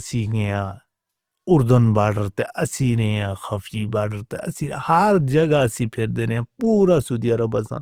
ہم گئے ہیں، اردن بارڈر توں ہم گئے ہیں، خفی بارڈر توں ہم گئے ہیں۔ ہر جگہ ہم پھردے ہیں، پورا سعودی عرب ہم